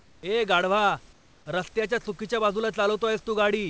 ए गाढवा. रस्त्याच्या चुकीच्या बाजूला चालवतो आहेस तू गाडी.